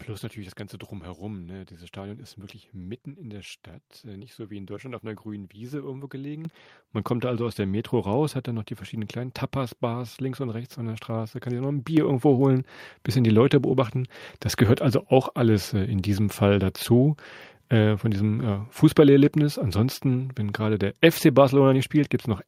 Plus natürlich das Ganze drumherum. Ne? Dieses Stadion ist wirklich mitten in der Stadt. Äh, nicht so wie in Deutschland auf einer grünen Wiese irgendwo gelegen. Man kommt da also aus der Metro raus, hat dann noch die verschiedenen kleinen Tapas-Bars links und rechts an der Straße, kann sich noch ein Bier irgendwo holen, bisschen die Leute beobachten. Das gehört also auch alles äh, in diesem Fall dazu. Äh, von diesem äh, Fußballerlebnis. Ansonsten, wenn gerade der FC Barcelona nicht spielt, gibt es noch